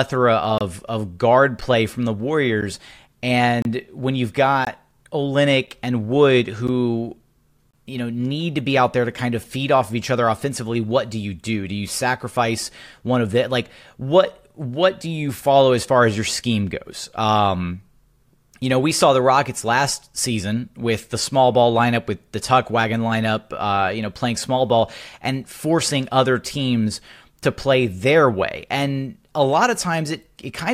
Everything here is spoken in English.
plethora of of guard play from the Warriors, and when you've got Olynyk and Wood who you know need to be out there to kind of feed off of each other offensively, what do you do? Do you sacrifice one of the like what what do you follow as far as your scheme goes? Um, you know, we saw the Rockets last season with the small ball lineup, with the tuck wagon lineup, uh, you know, playing small ball and forcing other teams to play their way. And a lot of times it, it kind